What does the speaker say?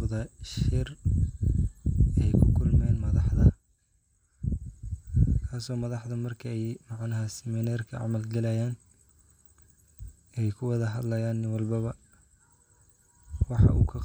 shiir ey kukulmayan madaxda markey siminar galayan ey kuwada kulman oo kuhadayan niin